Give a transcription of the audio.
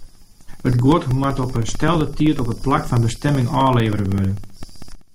It guod moat op 'e stelde tiid op it plak fan bestimming ôflevere wurde.